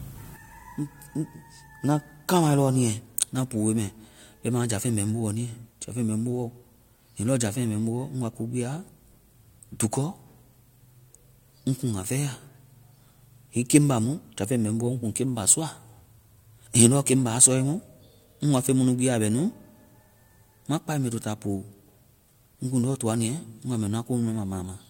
Na kamai lɔ niiɛ, ŋ pooe mɛ. Bɛma jáfeŋ bɛ ŋ boɔ niiɛ. Jáfeŋ bɛ ŋ boɔ. Hiŋi lɔ jáfeŋ bɛ ŋ bo, ŋ wa ko gbi a dukɔ, ŋ kuŋ a fɛya. Hiŋi keŋ ba mu, jáfeŋ bɛ nu, ŋ kuŋ keŋ ba sɔa. Hiŋi lɔ keŋ ba sɔe mu, ŋ wa feŋ mu nu gbi a, a bɛ nu, ma kpae mɛ to ta poo. Ŋ kuŋ lɔ toa niiɛ, ŋ wa mɛ na komu ma, mɛ a ma